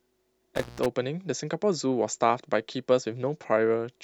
opening the Singapore Zoo was staffed by keepers with no prior